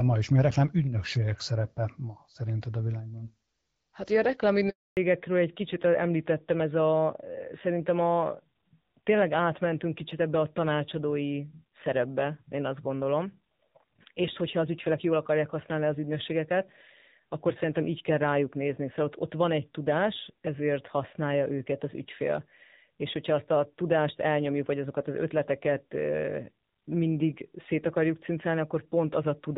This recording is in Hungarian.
ma, és mi a reklám ügynökségek szerepe ma szerinted a világban? Hát ugye a reklámügynökségekről egy kicsit említettem, ez a, szerintem a tényleg átmentünk kicsit ebbe a tanácsadói szerepbe, én azt gondolom. És hogyha az ügyfelek jól akarják használni az ügynökségeket, akkor szerintem így kell rájuk nézni, szóval ott, ott van egy tudás, ezért használja őket az ügyfél. És hogyha azt a tudást elnyomjuk, vagy azokat az ötleteket mindig szét akarjuk cincálni, akkor pont az a